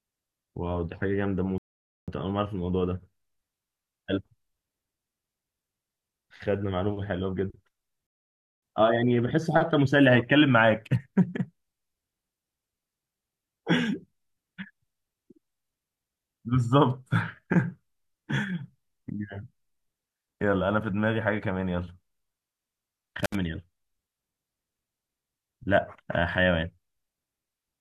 واو دي حاجة جامدة موت أنا ما أعرف الموضوع ده حلو. خدنا معلومة حلوة بجد أه يعني بحسه حتى مسلي هيتكلم معاك بالظبط جامد. يلا أنا في دماغي حاجة كمان يلا خمن يلا لا آه، حيوان